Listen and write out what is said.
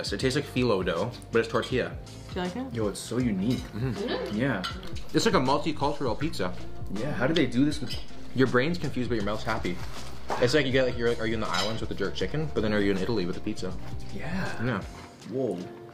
It tastes like phyllo dough, but it's tortilla. Do you like it? Yo, it's so unique. Mm -hmm. Mm -hmm. Yeah. It's like a multicultural pizza. Yeah, how do they do this with... Your brain's confused, but your mouth's happy. It's like you get like, you're like, are you in the islands with the jerk chicken? But then are you in Italy with the pizza? Yeah. Yeah. Whoa.